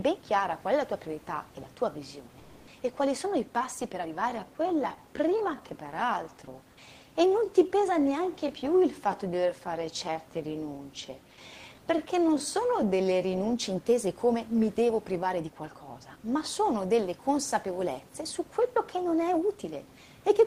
ben chiara qual è la tua priorità e la tua visione e quali sono i passi per arrivare a quella prima che per altro. E non ti pesa neanche più il fatto di dover fare certe rinunce, perché non sono delle rinunce intese come mi devo privare di qualcosa, ma sono delle consapevolezze su quello che che non è utile e che